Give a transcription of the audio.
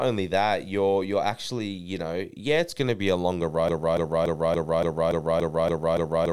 only that, you're you're actually, you know, yeah, it's going to be a longer road,